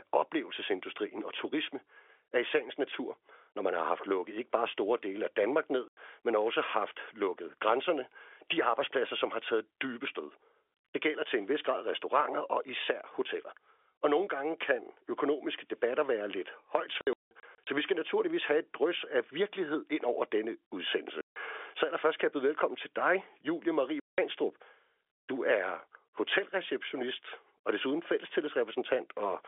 oplevelsesindustrien og turisme, er i sagens natur, når man har haft lukket ikke bare store dele af Danmark ned, men også haft lukket grænserne, de arbejdspladser, som har taget dybe stød. Det gælder til en vis grad restauranter og især hoteller. Og nogle gange kan økonomiske debatter være lidt højtsvævende, så vi skal naturligvis have et drys af virkelighed ind over denne udsendelse. Så allerførst kan jeg byde velkommen til dig, Julie Marie Brændstrup, du er hotelreceptionist, og desuden fællestillidsrepræsentant og